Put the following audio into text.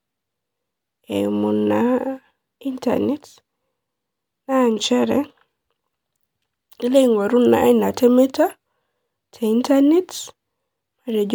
eimu internet na ilo aingoru inatemata te internet nilo